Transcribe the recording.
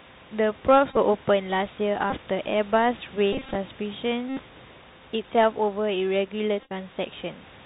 the probes were opened last year after Airbus raised suspicions itself over irregular transactions